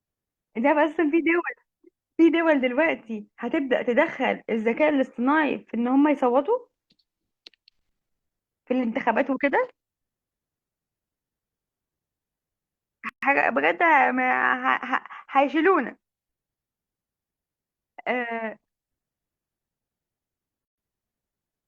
ده بس في دول في دول دلوقتي هتبدأ تدخل الذكاء الاصطناعي في ان هم يصوتوا في الانتخابات وكده حاجة بجد ه- ما- ه- ه- هيشيلونا آه،